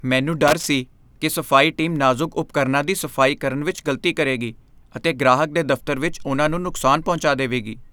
ਮੈਨੂੰ ਡਰ ਸੀ ਕਿ ਸਫ਼ਾਈ ਟੀਮ ਨਾਜ਼ੁਕ ਉਪਕਰਣਾਂ ਦੀ ਸਫ਼ਾਈ ਕਰਨ ਵਿੱਚ ਗ਼ਲਤੀ ਕਰੇਗੀ ਅਤੇ ਗ੍ਰਾਹਕ ਦੇ ਦਫ਼ਤਰ ਵਿੱਚ ਉਨ੍ਹਾਂ ਨੂੰ ਨੁਕਸਾਨ ਪਹੁੰਚਾ ਦੇਵੇਗੀ।